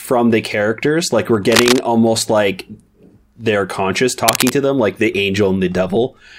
from the characters. Like we're getting almost like their conscious talking to them, like the angel and the devil,